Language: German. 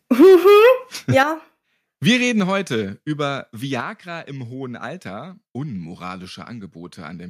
Mhm, ja. Wir reden heute über Viagra im hohen Alter, unmoralische Angebote an der